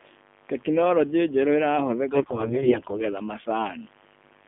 Teknologĩ njerũ ĩrahũthĩka kwagĩria kũgetha macani.